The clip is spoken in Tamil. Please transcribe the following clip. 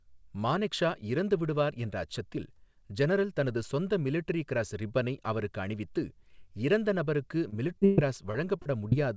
மானெக்ஷா இறந்து விடுவார் என்ற அச்சத்தில், ஜெனரல் தனது சொந்த மிலிட்டரி கிராஸ் ரிப்பனை அவருக்கு அணிவித்து, இறந்த நபருக்கு மிலிட்டரி கிராஸ் வழங்கப்பட முடியாது